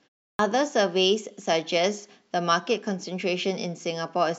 other surveys suggest the market concentration in Singapore is